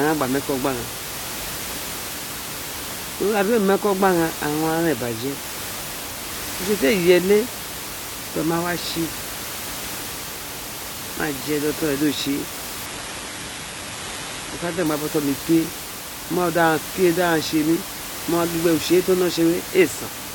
aghaan di uwo mi eko gbi aghan to ri ira ti uwo we ma ẹkọ gbi aghan aqhan wa ren biaje utse ti a yele ti oma wa tsi ēē ma jedi ọtọn re do tsi ēē reo ka de br ọtọn mi ke oma wu dr aghan ke di a tse mi mo wa gin gbe use we san